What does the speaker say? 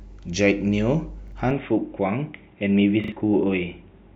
Jack Neo Han Fook Kwang and Mavis Khoo Oei